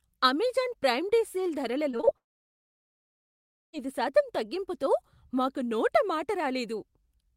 Amazon Prime Day sale ధరలలో ఐదు శాతం తగ్గింపుతో మాకు నోట మాట రాలేదు.